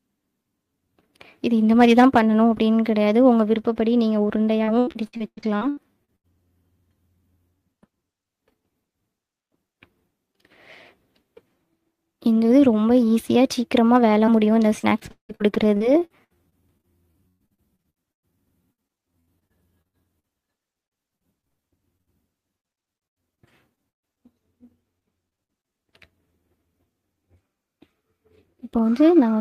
இது இந்த மாதிரி தான் பண்ணணும் அப்படின்னு கிடையாது உங்கள் விருப்பப்படி நீங்கள் உருண்டையாகவும் பிடிச்சி வச்சுக்கலாம் இந்த இது ரொம்ப ஈஸியாக சீக்கிரமாக வேலை முடியும் இந்த ஸ்நாக்ஸ் பண்ணி கொடுக்குறது இப்போ வந்து நான்